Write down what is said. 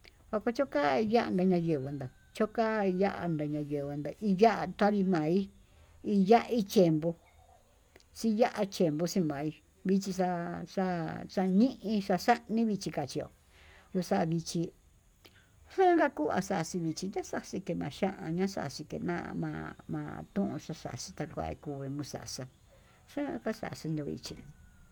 kuachuka yande, ñayenguun nda'a choka'a yande nayenguu ña'í ya'a tavii ma'í iya'á inyennguu xiya'a chennguo xema'í, vichi xa'a xa'a ni'íni xaxañi vichikachió yuxavichi njankakuu axaxivichí xixa'a xhikemaxha ña'a xa'a xhikei ma-ma-matun xaxa xhitá xakuá kuuve muxaxa xa'a xakaxhi no ichí.